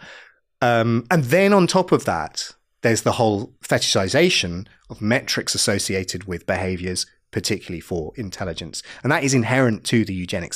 Um, and then on top of that, there's the whole fetishization of metrics associated with behaviors particularly for intelligence. And that is inherent to the eugenics